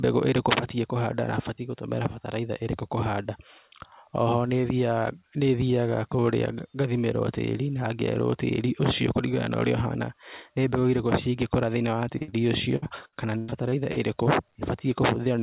mbegũ ĩrĩkũ batiĩ kũhanda na batiĩ gũtũmĩra bataraitha ĩrĩkũ kũhanda. Oho nĩthiaga kũrĩa ngathimĩrwo tĩri na ngerwo tĩri ũcio kũringana na ũrĩa ũhana nĩ mbegũ irĩkũ cingĩkura thĩinĩ wa tĩri ũcio kana nĩ bataraitha ĩrĩkũ ĩbatiĩ kũhũthĩrwo